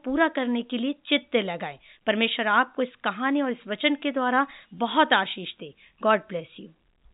पूरा करने के लिए चित्त लगाएं परमेश्वर आपको इस कहानी और इस वचन के द्वारा बहुत आशीष दे गॉड ब्लेस यू